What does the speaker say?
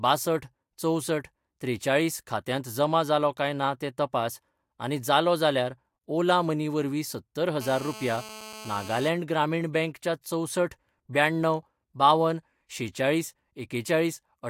बांसठ चवसठ त्रेचाळीस खात्यांत जमा जालो काय ना तें तपास, आनी जालो जाल्यार ओला मनी वरवीं सत्तर हजार रुपया नागालँड ग्रामीण बँक च्या चवसठ ब्याण्णव बावन शेचाळीस एकेचाळीस